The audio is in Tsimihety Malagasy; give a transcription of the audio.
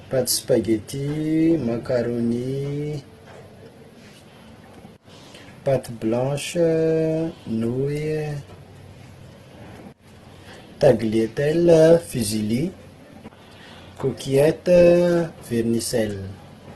paty spaghetti, macaroni, paty blanche, nouille, tagliatelle, fusilli, coquillette, vermicelle.